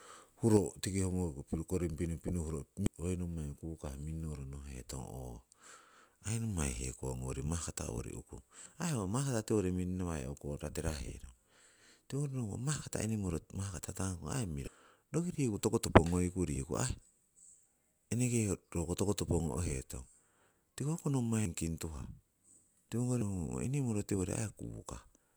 Huro tiki owonoki tii pokoring pinupinuhro hoi nommai kukah minnoro pihetong no'hetong ooh ong aii nommai hekowo ngoworing ong mahkata owori ukung. Ho aii ho, makatah tiwori minnowai tiko heko ratiroheron. Tiwongori nohungong ong mahkata enimoro, mahkata tangakon mirauh, roki riku toku topo ngoiku aii, enekeko roko toku topo ngo'heton. Tiko hoko nommai kingking tuhah, tiwongori nohugon ong enimoro tiwori aii kukah,